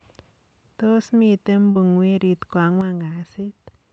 Tos, miten pungwerit ko angwan kasit?